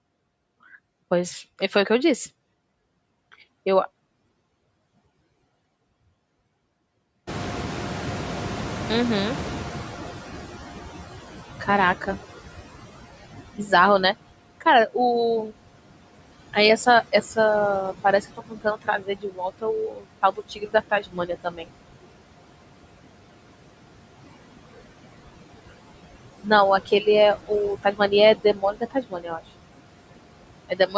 Pois, e foi o que eu disse. Eu, uhum, caraca, bizarro, né? Cara, o Aí essa, essa. Parece que estão tentando trazer de volta o, o tal do Tigre da Tasmânia também. Não, aquele é. O Tasmania é Demônio da Tasmânia, eu acho. É Demônio